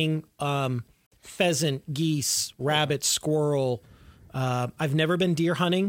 Um, pheasant, geese, rabbit, squirrel. Uh, I've never been deer hunting